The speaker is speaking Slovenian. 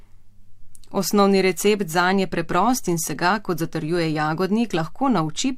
Osnovni recept zanj je preprost in se ga, kot zatrjuje Jagodnik, lahko nauči